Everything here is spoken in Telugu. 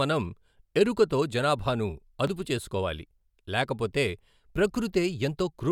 మనం ఎరుకతో జనాభాను అదుపు చేసుకోవాలి లేకపోతే ప్రకృతే ఎంతోక్రూరంగా